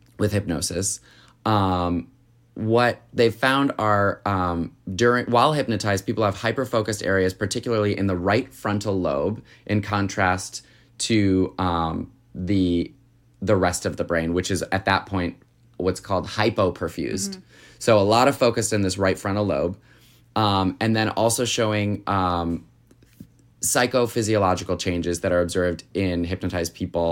with hypnosis. Um, what they found are um, during while hypnotized, people have hyper focused areas, particularly in the right frontal lobe, in contrast to um, the the rest of the brain, which is at that point what's called hypoperfused. Mm-hmm. So a lot of focus in this right frontal lobe, um, and then also showing um, psychophysiological changes that are observed in hypnotized people